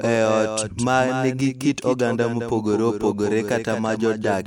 e ot ma nigi kit oganda mopogore opogore kata ma jodak